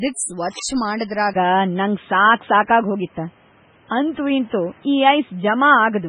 ಇದಕ್‌ ಸ್ವಚ್ಛ್ ಮಾಡದ್ರಾಗ ನಂಗ ಸಾಕ್‌ ಸಾಕಾಗ್ಹೋಗಿತ್ತ. ಅಂತೂಇಂತೂ ಈ ಐಸ್‌ ಜಮಾಆಗದು